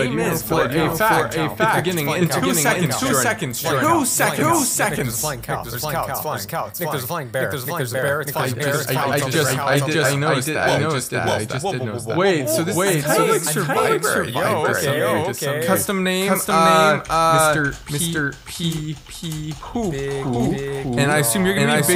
is, but I do well, know for cow. a fact it's beginning it's in cow. two seconds, Nick, Jordan. It's flying two cow. seconds. Nick, Nick, there's a flying cow. There's a cow. It's flying. Nick, there's a flying bear. Nick, there's a bear. It's fine. I Nick, just, there's a cow. I, I just, I did, I noticed that. Whoa. I just did notice that. Whoa, whoa, whoa, whoa. Wait, whoa. so this is kind of like Survivor, I Yo, think, okay. Custom name, uh, Mr. P P Poo Poo, and dog. I assume